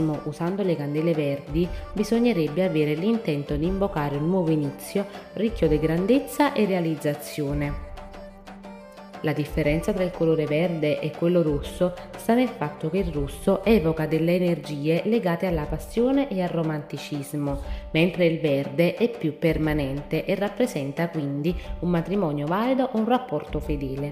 usando le candele verdi, bisognerebbe avere l'intento di invocare un nuovo inizio ricco di grandezza e realizzazione. La differenza tra il colore verde e quello rosso sta nel fatto che il rosso evoca delle energie legate alla passione e al romanticismo, mentre il verde è più permanente e rappresenta quindi un matrimonio valido o un rapporto fedele.